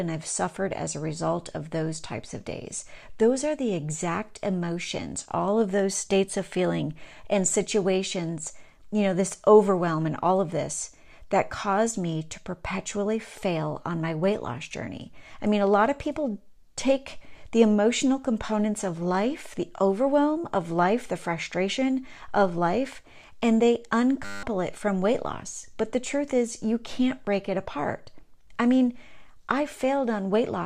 and I've suffered as a result of those types of days. Those are the exact emotions, all of those states of feeling and situations, you know, this overwhelm and all of this that caused me to perpetually fail on my weight loss journey. I mean, a lot of people take the emotional components of life, the overwhelm of life, the frustration of life, and they uncouple it from weight loss. But the truth is, you can't break it apart. I mean, I failed on weight loss